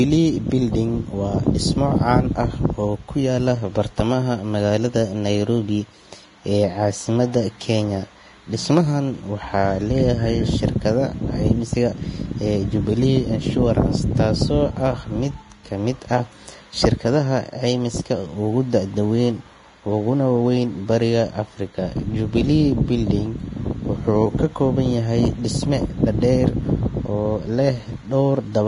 Jubilee building waa dhismo caan ah oo ku yaalla bartamaha magaalada Nairobi ee caasimadda Kenya. Dhismahan waxaa leeyahay shirkadda caymiska ee Jubilee Insurance, taasoo ah mid ka mid ah shirkadaha caymiska ugu da'da weyn uguna waaweyn bariga Afrika. Jubilee building wuxuu ka kooban yahay dhisme dhaadheer oo leh dhawr dabaq,